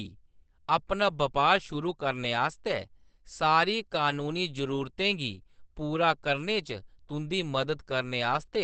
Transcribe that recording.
अपना बपार शुरू करने आस्तै सारी कनूनी जरूरतें गी पूरा करने च तुंʼदी मदद करने आस्तै